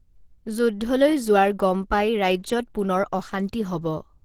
যুদ্ধলৈ যোৱাৰ গম পাই ৰাজ্যত পুনৰ অশান্তি হব